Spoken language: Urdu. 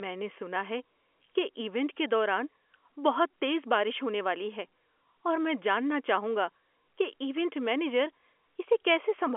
میں نے سنا ہے کہ ایونٹ کے دوران بہت تیز بارش ہونے والی ہے اور میں جاننا چاہوں گا کہ ایونٹ مینیجر اسے کیسے